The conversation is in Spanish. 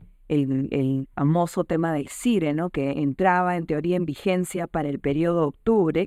el, famoso tema del CIRE, que entraba en teoría en vigencia para el periodo de octubre,